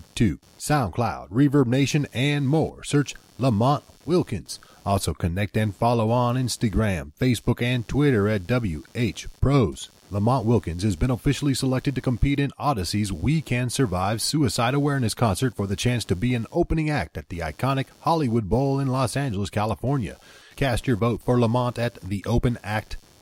YouTube, SoundCloud, Reverb Nation, and more. Search Lamont Wilkins. Also connect and follow on Instagram, Facebook, and Twitter at WH Pros. Lamont Wilkins has been officially selected to compete in Audacy's We Can Survive Suicide Awareness Concert for the chance to be an opening act at the iconic Hollywood Bowl in Los Angeles, California. Cast your vote for Lamont at the open act